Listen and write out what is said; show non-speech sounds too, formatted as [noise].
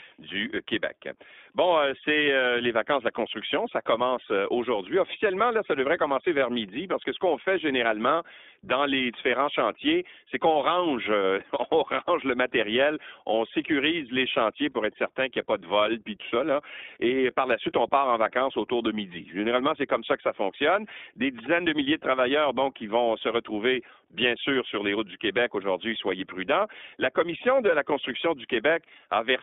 du euh, Québec. Bon, euh, c'est euh, les vacances de la construction. Ça commence aujourd'hui. Officiellement, là, ça devrait commencer vers midi parce que ce qu'on fait généralement dans les différents chantiers, c'est qu'on range, [laughs] on range le matériel, on sécurise les chantiers pour être certain qu'il n'y a pas de vol puis tout ça là. Et par la suite, on part en vacances autour de midi. Généralement, c'est comme ça que ça fonctionne. Des dizaines de milliers de travailleurs donc qui vont se retrouver bien sûr, sur les routes du Québec aujourd'hui, soyez prudents. La Commission de la construction du Québec a versé